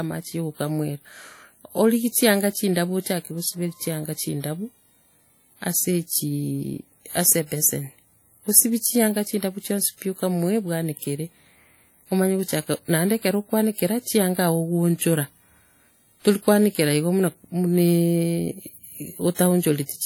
amache ya ogokamuera. Origie chianga chindabu ochake kosiberia chianga chindabu, ase chii- ase ebeseni. Osibie chianga chindabu chionsi pi okamue, bwanekere. Omanye gochaka, naende ekero okoanekera chianga nigo okwonchora, toria koanekera igo buna- buna otaonchoreti